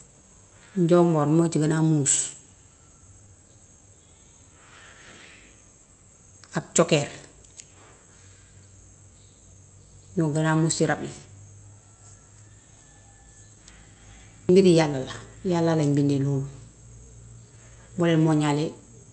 Njoomboor moo ci gën a muus ak cokeer, ñoo gën a muus ci rab yi. Mbiri yàlla la. Yàlla lañ bindee noonu. Moo leen mooñaale